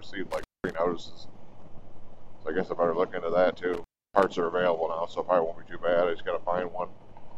received notices. So I guess I better look into that too. Parts are available now, so probably won't be too bad. I just got to find one.